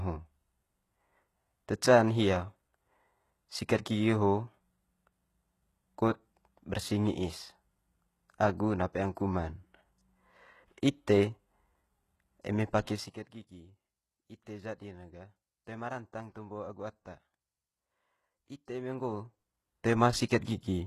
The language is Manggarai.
ho'o. Te ca'n hia sikat gigi ho kut bersi ngi'is agu na peang kuman. Ite eme pake sikat gigi ite jadi ne ga toe ma rantang tombo agu ata, ite eme nggo toe manga sikat gigi